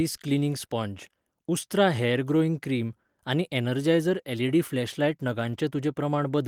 Greece cleaning sponge, उस्त्रा hair growing cream आनी Energizer LED flashlight नगांचें तुजें प्रमाण बदल,